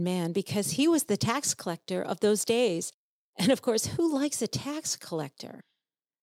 man because he was the tax collector of those days. And of course, who likes a tax collector?